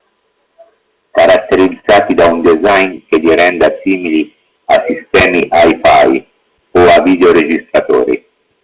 Caratterizzati da un design che li renda simili a sistemi hi-fi o a videoregistratori.